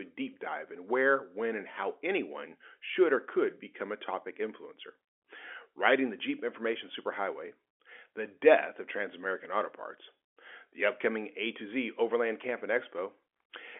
a deep dive in where, when, and how anyone should or could become a topic influencer. Riding the Jeep Information Superhighway, the death of Transamerican Auto Parts, the upcoming A to Z Overland Camp and Expo,